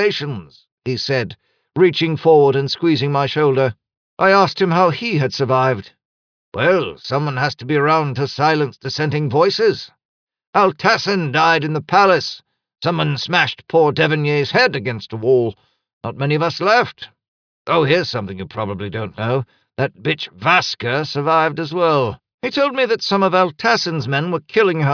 Congratulations, he said, reaching forward and squeezing my shoulder. I asked him how he had survived, well, someone has to be around to silence dissenting voices. Altassin died in the palace. Someone smashed poor Devonnier's head against a wall. Not many of us left. Oh, here's something you probably don't know. That bitch Vasker survived as well. He told me that some of Altassin's men were killing her